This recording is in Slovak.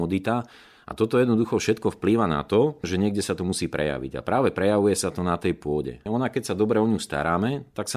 komodita a toto jednoducho všetko vplýva na to, že niekde sa to musí prejaviť. A práve prejavuje sa to na tej pôde. Ona, keď sa dobre o ňu staráme, tak sa